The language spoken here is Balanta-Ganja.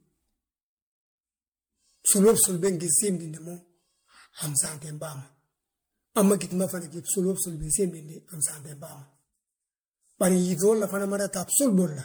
Bsuloo bsul bég ndi siimdi mo a fnsaantem bàa ma, hamma gyíŧi ma fana gíw bsuloo bsul binsiimdinde a fnsaantem bàa ma. Bari yíŧi holla mada ta a bsul bolla,